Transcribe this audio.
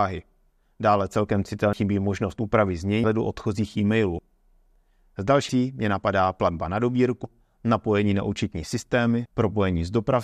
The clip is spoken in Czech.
váhy. Dále celkem citelně chybí možnost úpravy znění vzhledu odchozích e-mailů. Z dalších věcí mě napadá platba na dobírku, napojení na účetní systémy, propojení s dopravci